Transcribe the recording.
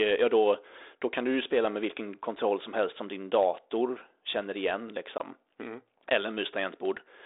eh, ja, då, då kan du ju spela med vilken kontroll som helst som din dator känner igen liksom. Mm. Eller mus tangentbord.